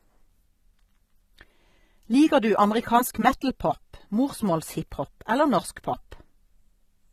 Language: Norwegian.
Liker du amerikansk metal-pop, morsmåls-hip-hop eller norsk pop?